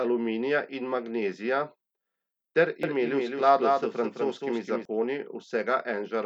aluminija in magnezija ter imeli v skladu s francoskimi zakoni vsega en